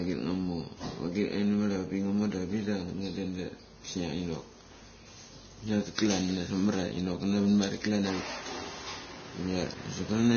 git nga mo. Ma gia animal avabik nga mo da avabik da ngeth nga dun da gisnia chinicnok ngiat klan. Ambes mamar a chana chok nga na vun marik klan navik. Ia dasik klan